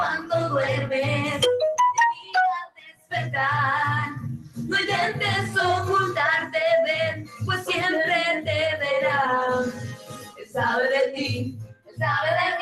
cuando duermes, te mira al despertar. No intentes ocultarte ven, pues siempre te verá. Él sabe de ti, él sabe de